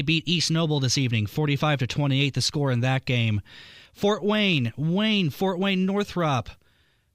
beat East Noble this evening 45 to 28 the score in that game. Fort Wayne, Wayne, Fort Wayne Northrop.